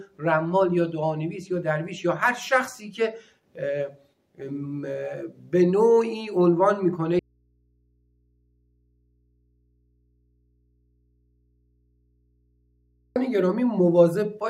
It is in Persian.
رمال یا دعانویس یا درویش یا هر شخصی که به نوعی عنوان میکنه گرامی مواظب